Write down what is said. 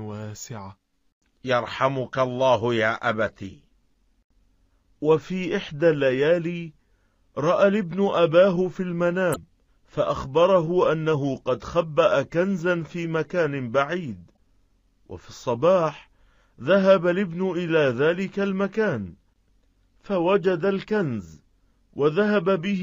واسعة يرحمك الله يا أبتي وفي إحدى الليالي رأى الابن أباه في المنام فأخبره أنه قد خبأ كنزا في مكان بعيد وفي الصباح ذهب الابن إلى ذلك المكان فوجد الكنز وذهب به